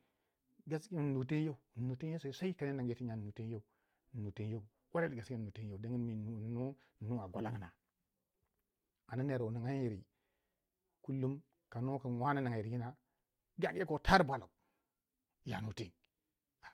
gaskiya innu tengyeu sosai ka ner ningu ti nyai innu teng yeu, innu teng yeu kwarai da gaske innu tengyeu dingin mi innu a gwalangna ana ner wu ningan yiri kullum kanu kin wane ninga yiri nyina gangu yo ko tari yi bwalau yanu teng